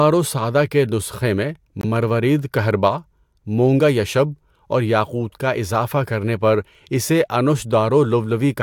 سادہ کے نسخے میں مروارید کہرباء، مونگا یشب اور یاقوت کا اِضافہ کرنے پر اِسے انوشدارو لُولُوی